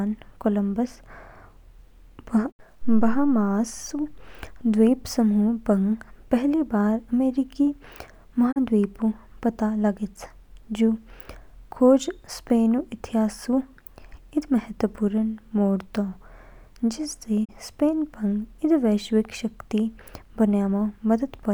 कोलंबस ऊ बाहामास द्वीपसमूह पंग पहली बार अमेरिकी महाद्वीपऊ पता लान्च। जू खोज स्पेनऊ इतिहासऊ इद महत्वपूर्ण मोड़ तो, जिसने स्पेन पंग इद वैश्विक शक्ति बन्यामो मदद